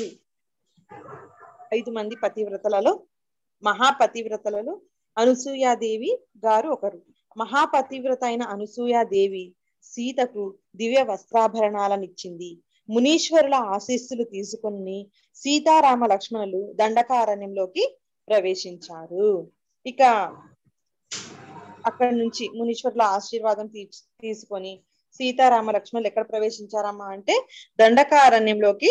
ఐదు మంది పతివ్రతలలో మహాపతివ్రతలలో అనుసూయాదేవి గారు ఒకరు మహాపతివ్రత అయిన అనుసూయాదేవి సీతకు దివ్య వస్త్రాభరణాలను ఇచ్చింది మునీశ్వరుల ఆశీస్సులు తీసుకుని సీతారామ లక్ష్మణులు దండకారణ్యంలోకి ప్రవేశించారు ఇక అక్కడ నుంచి మునీశ్వరుల ఆశీర్వాదం తీసుకొని సీతారామ లక్ష్మణులు ఎక్కడ ప్రవేశించారమ్మా అంటే దండకారణ్యంలోకి